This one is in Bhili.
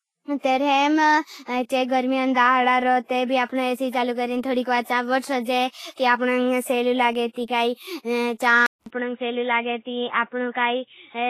तेरे में चो गर्मियों दाहडां रो तेबी आपनों एसी चालू करें। थोड़ी कवाचा बोठ से ती आपनों गर्मियों दाहडां बीड आपनों काई